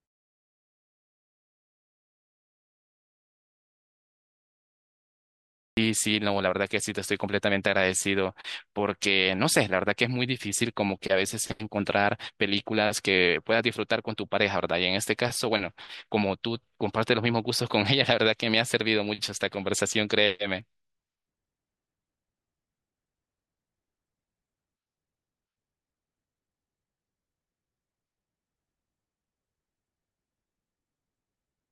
Sí, sí, no, la verdad que sí, te estoy completamente agradecido porque, no sé, la verdad que es muy difícil como que a veces encontrar películas que puedas disfrutar con tu pareja, ¿verdad? Y en este caso, bueno, como tú compartes los mismos gustos con ella, la verdad que me ha servido mucho esta conversación, créeme.